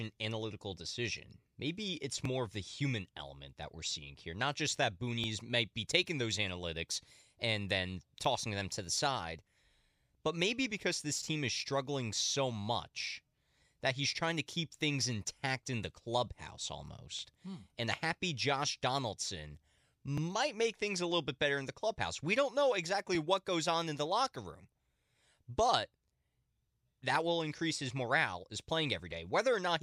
an analytical decision maybe it's more of the human element that we're seeing here, not just that Boonies might be taking those analytics and then tossing them to the side, but maybe because this team is struggling so much that he's trying to keep things intact in the clubhouse almost. Hmm. And a happy Josh Donaldson might make things a little bit better in the clubhouse. We don't know exactly what goes on in the locker room, but – that will increase his morale is playing every day. Whether or not